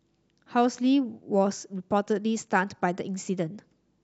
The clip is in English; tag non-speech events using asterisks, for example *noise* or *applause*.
*unintelligible* was reportedly stunned by the incident